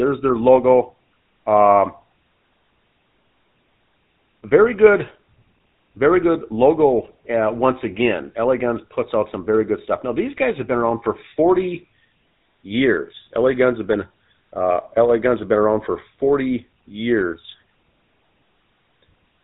There's their logo. Um, very good, very good logo. Uh, once again, LA Guns puts out some very good stuff. Now these guys have been around for 40 years. LA Guns have been uh, LA Guns have been around for 40 years.